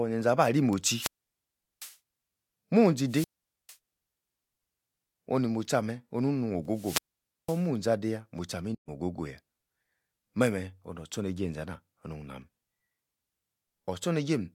zen-zen abah-ri-mo'h mun-zi oni-moh-tchi ah-eh onu-nun-oh-go-go akor-munzi adei-yah mo'h-tchi ah-meh inun-oh-go-go-yah meh-meh onor-tchor-neijei enza-nah onun-nah-meh pr-tchornejei